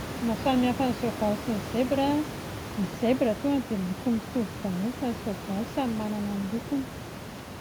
Ny mahasamihafa ny soavaly sy ny zebra, ny zebra tonga dia miloko mitovy daholo fa ny soavaly samy manana ny lokony.